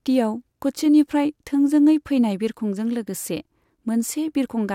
अगात्तीयाव क'च्चिनिफ्राय थोंजोङै फैनाय बिरखंजों लोगोसे मोनसे बिरखं